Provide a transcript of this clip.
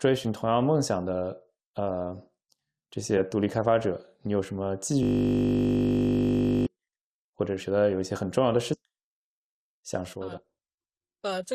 追寻同样梦想的。呃，这些独立开发者，你有什么寄或者是觉得有一些很重要的事想说的？呃，这